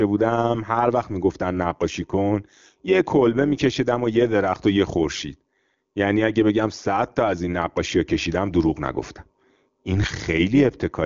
بودم هر وقت میگفتن نقاشی کن یه کلبه میکشیدم و یه درخت و یه خورشید یعنی اگه بگم صد تا از این نقاشی ها کشیدم دروغ نگفتم این خیلی ابتکاریه